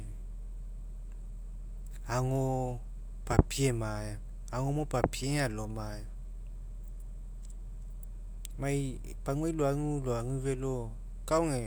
aga mo papie emae ago mo papie alo mae mai pagua loagu. Loagu felobkai ao ega